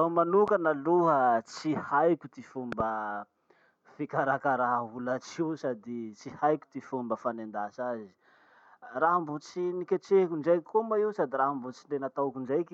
manoka aloha tsy haiko ty fomba fikarakarafa fomba holatsy io sady tsy haiko ty fomba fanendasa azy. Raha mbo tsy niketrehiko indraiky koa moa io sady raha mbo le tsy natao indraiky